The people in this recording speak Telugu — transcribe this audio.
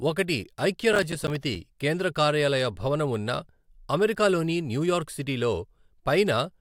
ఒకటి ఐక్య రాజ్య సమితి కేంద్ర కార్యాలయ భవనం ఉన్న అమెరికాలోని న్యూయార్క్ సిటీలో పైన